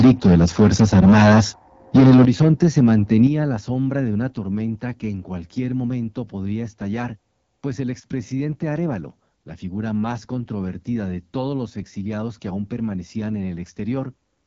de las Fuerzas Armadas y en el horizonte se mantenía la sombra de una tormenta que en cualquier momento podía estallar, pues el expresidente Arevalo, la figura más controvertida de todos los exiliados que aún permanecían en el exterior,